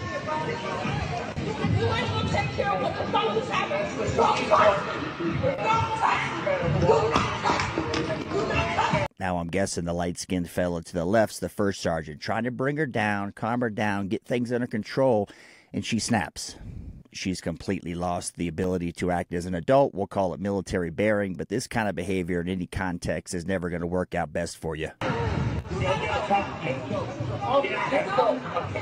Now I'm guessing the light skinned fellow to the left's the first sergeant, trying to bring her down, calm her down, get things under control, and she snaps. She's completely lost the ability to act as an adult. We'll call it military bearing, but this kind of behavior in any context is never going to work out best for you. Wow.